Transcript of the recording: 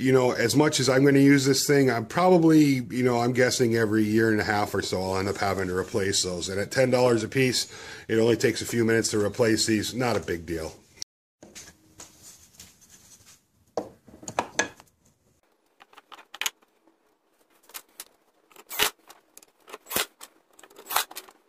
you know, as much as I'm going to use this thing, I'm probably, you know, I'm guessing every year and a half or so I'll end up having to replace those. And at $10 a piece, it only takes a few minutes to replace these. Not a big deal.